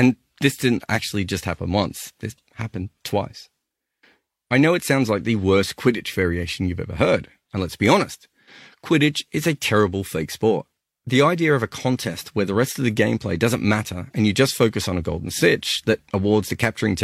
And this didn't actually just happen once, this happened twice. I know it sounds like the worst Quidditch variation you've ever heard, and let's be honest, Quidditch is a terrible fake sport. The idea of a contest where the rest of the gameplay doesn't matter and you just focus on a golden snitch that awards the capturing